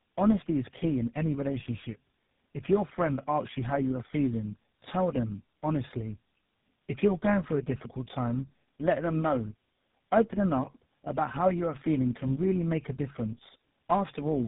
Honesty is key in any relationship. If your friend asks you how you are feeling, tell them honestly. If you're going through a difficult time, let them know. Opening up about how you are feeling can really make a difference. After all,